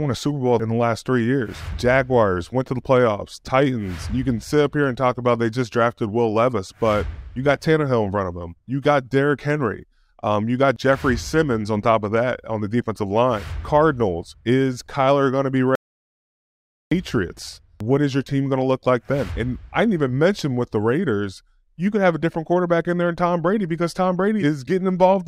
won a Super Bowl in the last three years. Jaguars went to the playoffs. Titans, you can sit up here and talk about they just drafted Will Levis, but you got Tannehill in front of them. You got Derrick Henry. Um, you got Jeffery Simmons on top of that on the defensive line. Cardinals, is Kyler going to be ready Patriots, what is your team going to look like then? And I didn't even mention with the Raiders, you could have a different quarterback in there and Tom Brady because Tom Brady is getting involved